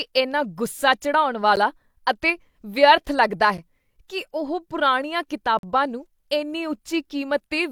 ਇੰਨਾ ਗੁੱਸਾ ਚੜ੍ਹਾਉਣ ਵਾਲਾ ਅਤੇ ਵਿਅਰਥ ਲੱਗਦਾ ਹੈ ਕੀ ਉਹ ਪੁਰਾਣੀਆਂ ਕਿਤਾਬਾਂ ਨੂੰ ਇੰਨੀ ਉੱਚੀ ਕੀਮਤ 'ਤੇ